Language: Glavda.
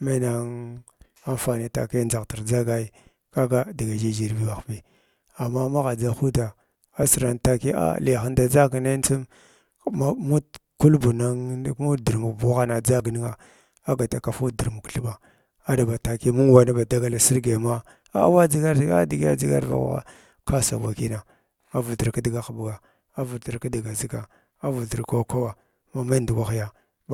man nan faniya takiya dʒahtr dʒagai kaga daa jijir bi wahibi amma magh dʒahuda asiran takiya ah thiyahan inda dʒag nayin tsim ma nud kulbu nin nin ko drmil buwaa waghna dʒag ningi a gata kaful drmi thiba aɗaba takiya mung wana da ba dagali sirgai ma ah awadʒigar dʒiʒa a digi adzligar vakwaha ka sagan king avultr kdga huɓga avultr kdga ziga avultr kokuwa ma mai ndu kwahi